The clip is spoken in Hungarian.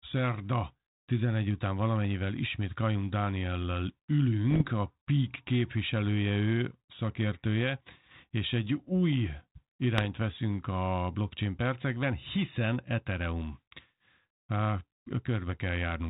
szerda 11 után valamennyivel ismét Kajum Dániellel ülünk, a PEAK képviselője ő, szakértője, és egy új irányt veszünk a blockchain percekben, hiszen Ethereum. Uh, körbe kell járnunk